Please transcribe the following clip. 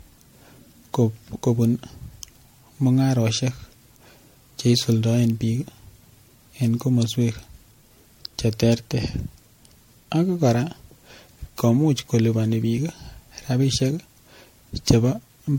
kobun mungaroshek chekisuldoen bik en komoswek cheterter ak koraa komuche koliboni bik rabishek chebo